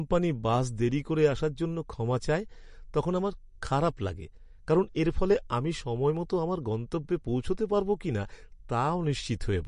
company bus দেরি করে আসার জন্য ক্ষমা চায় তখন আমার খারাপ লাগে, কারণ এর ফলে আমি সময় মতো আমার গন্তব্যে পৌঁছাতে পারব কিনা তা অনিশ্চিত হয়ে